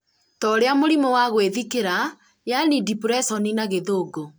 ta ũrĩa mũrimũ wa gwĩthikĩra yaani depression na gĩthũngũ